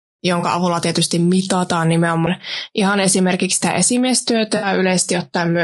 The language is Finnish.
jonka avulla tietysti mitataan nimenomaan ihan esimerkiksi sitä esimiestyötä ja yleisesti ottaen